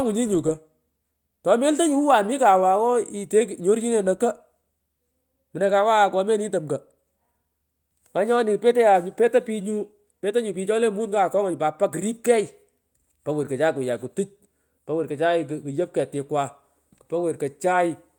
kaghunyi nyu ko tomelutonyi wuway mi kawaw ooh itek inyorchinenyi ono kogh nginoy kawaghay kwomeninyi tomko nganyoni petecha petoy pich nyu petoy nyu pich chole mut ngo akonga pa krip kegh ipaneerko chay kuyaku tuch pa werko chay ketikwa pa werko chaay